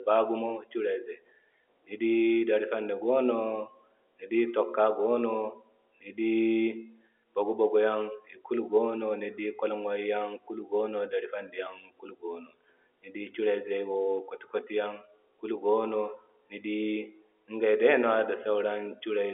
baa gumo kureyzey, ni dii darafanda gono ni dii tokka gono ni dii boga-boga Yan kulu gono ni dii kwalaŋay kulu gono darafanda yan kulu gono ni dii kurayzey wo kwara kwati Yan kulu gono ni dii iŋgay day no da sauran kurayzey